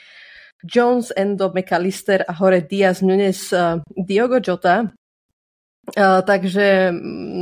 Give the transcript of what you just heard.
Jones, Endo, McAllister a hore Diaz, Nunes, Diogo Jota. Takže mm,